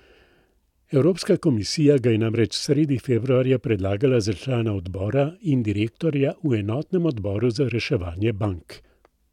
Evropska komisija ga je namreč sredi februarja predlagala za člana odbora in direktorja v enotnem odboru za reševanje bank.